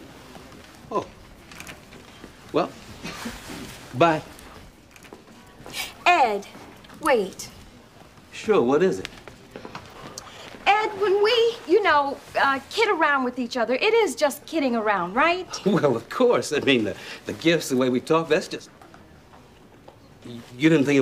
Oh. Well, bye. Ed, wait. Sure, what is it? Ed, when we, you know, uh, kid around with each other, it is just kidding around, right? Well, of course. I mean, the, the gifts, the way we talk, that's just... You didn't think it